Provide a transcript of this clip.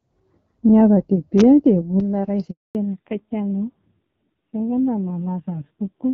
Ny ava-dehibe dia ny olona iray izay tena akaiky anao, izay angamba no mahalaza azy kokoa